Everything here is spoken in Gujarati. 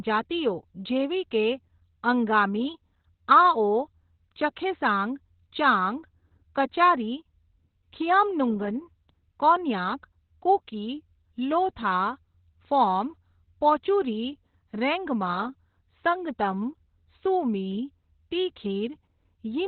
જનજાતિઓ, જેવી કે, અંગામી, આઓ, ચખેસાંગ, ચાંગ, કચારી, ખિયામ્નુંગન, કોન્યાક, કુકી, લોથા, ફોમ, પોચુરી, રેંગમા, સંગતમ, સુમી, તિખિર,